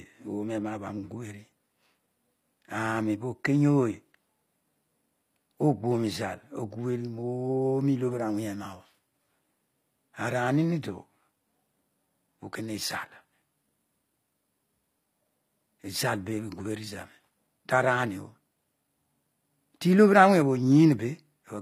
oome nabho aani ugubheri aani pokeooy ogbebh ooro izaal bha agubheri noor nilo bhuawony enabho aranini dugh oghizaal izu be bho gubheri zani tarani obho tilobhira wyobho onyii be bho